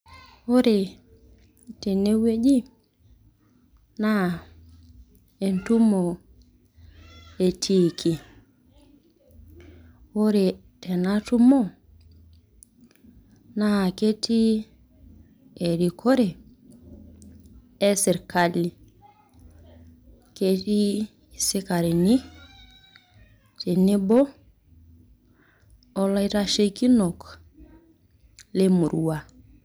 Ore teneweji naa entumo atiiki. Ore tenatumo naa ketii erikore esirkali ,ketii sikarini tenebo olaitashekinok lemurua